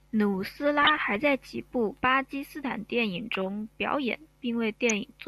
努斯拉还在几部巴基斯坦电影中表演并为电影